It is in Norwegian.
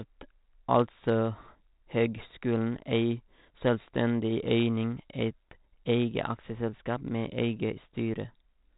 vert altså høgskulen ei sjølvstendig eining , eit eige aksjeselskap med eige styre.